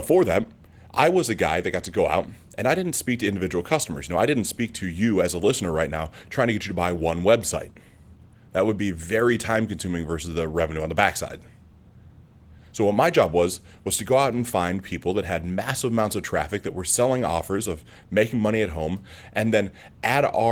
Before that, I was a guy that got to go out and I didn't speak to individual customers. You know, I didn't speak to you as a listener right now trying to get you to buy one website. That would be very time consuming versus the revenue on the backside. So what my job was was to go out and find people that had massive amounts of traffic that were selling offers of making money at home and then add